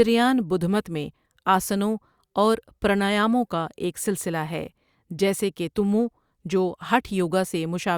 وجریان بدھ مت میں آسنوں اور پرانایموں کا ایک سلسلہ ہے، جیسے کہ تُمّو، جو ہٹھ یوگا سے مشابہت